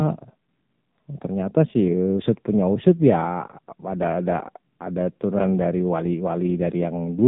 ternyata sih usut punya usut ya ada turunan dari wali-wali dari yang